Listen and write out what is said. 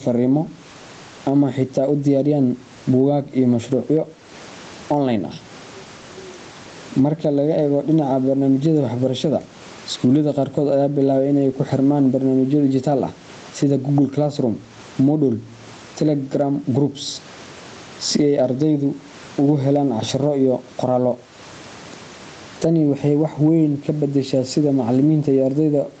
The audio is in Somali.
fariimo, ama xitaa u diyaariyaan buugaag iyo mashruucyo online ah. Marka laga eego dhinaca barnaamijyada waxbarashada, iskuulada qaarkood ayaa bilaabay in ay ku xirmaan barnaamijyo dhijitaal ah sida Google Classroom, Moodle, Telegram groups si ay ardaydu ugu helaan casharro iyo qoraallo. Tani waxay wax weyn ka beddeshay sida macallimiinta iyo ardaydu